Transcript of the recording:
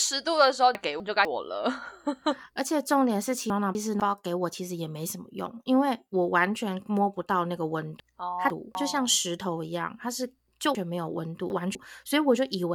十度的时候你就该给我了。而且重点是，其实暖暖包给我其实也没什么用，因为我完全摸不到那个温度，它就像石头一样，它是就完全没有温度，所以我就以为